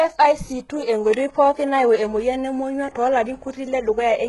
PFIC2 nkoitoi pokin nayau emoyian emonyua tolarin kutii ledukuya